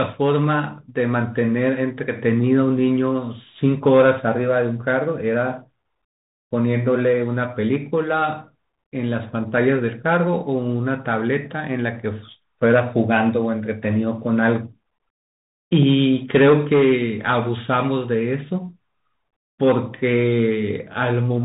forma de mantener entretenido a un niño cinco horas arriba de un carro era poniéndole una película en las pantallas del cargo o una tableta en la que fuera jugando o entretenido con algo. Y creo que abusamos de eso porque al